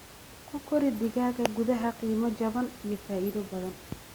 Ku kori digaaga gudaha qiimo jaban iyo faa'iido badan.